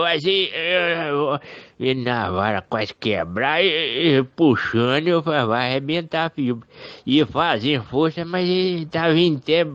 e, é, e é, na vara quase quebrar, e, e puxando, eu falei, vai arrebentar a fibra. E fazendo força, mas ele tava até